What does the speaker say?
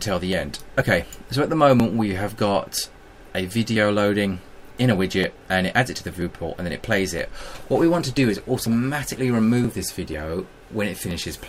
until the end. Okay, so at the moment we have got a video loading in a widget and it adds it to the viewport and then it plays it. What we want to do is automatically remove this video when it finishes